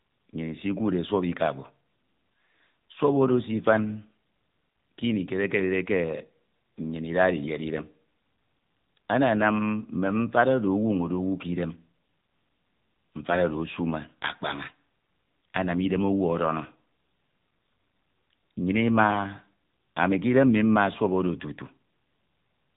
Nnyin isikuud e suọp ikabo. Suọp oro esifan ke ini kied ekededi nnyin idade e iyere idem. Ananam mme mfad oro onwoñode owu ke idem mfad oro esume akpña, anam idem owu ọdọnọ. Nnyin ima, anu ke idem mmi mma suop oro tutu